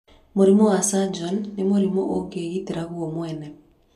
Mũrimũ wa Sjorgren nĩ mũrimũ ungĩgitĩra guo mwene.